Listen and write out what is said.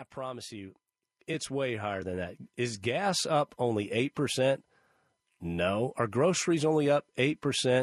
promise you, it's way higher than that. Is gas up only 8%? No. Are groceries only up 8%?